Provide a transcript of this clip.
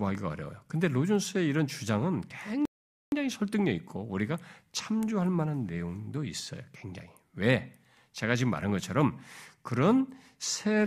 거부하기가 어려워요. 근데 로준스의 이런 주장은 굉장히 설득력 있고 우리가 참조할 만한 내용도 있어요. 굉장히. 왜? 제가 지금 말한 것처럼 그런